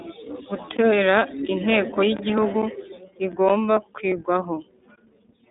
gutora Inteko y Igihugu kigomba kwigwaho